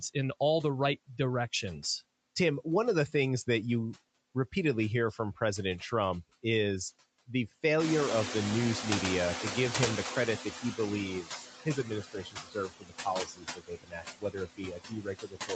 in all the right directions. Tim, one of the things that you repeatedly hear from President Trump is the failure of the news media to give him the credit that he believes his administration deserves for the policies that they've enacted, whether it be a deregulatory